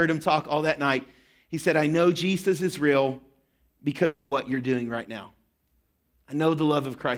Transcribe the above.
him talk all that night, he said, I know Jesus is real because what you're doing right now. I know the love of Christ